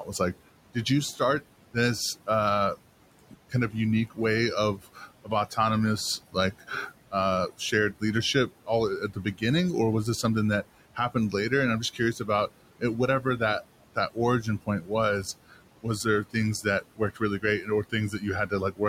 was like, did you start this? Uh, kind of unique way of of autonomous like uh, shared leadership all at the beginning, or was this something that happened later? And I'm just curious about it, whatever that that origin point was. Was there things that worked really great, and or things that you had to like